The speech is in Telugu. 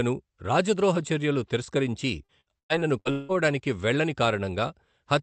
రాజద్రోహ చర్యలు తిరస్కరించి ఆయనను కలుసుకోవడానికి వెళ్ళని కారణంగా